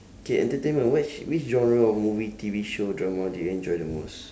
okay entertainment which which genre of movie T_V show drama do you enjoy the most